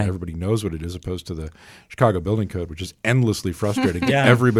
that everybody knows what it is, opposed to the Chicago Building Code, which is endlessly frustrating yeah. to everybody